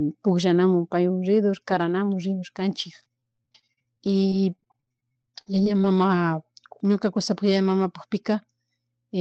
pullanamun paywan ridur karanamun ridurkanchich y yaya mana ñuka kushapak yaya, mamapukpika